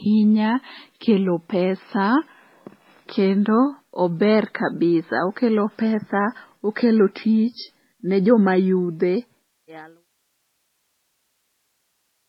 ahinya kelo pesa kendo ober kabisa okelo pesa okelo tich ne joma yudhe e alworana en tich maber ahinya.